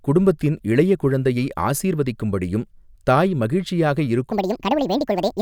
குடும்பத்தின் இளைய குழந்தையை ஆசிர்வதிக்கும்படியும், தாய் மகிழ்ச்சியாக இருக்கும்படியும் கடவுளை வேண்டிக் கொள்வதே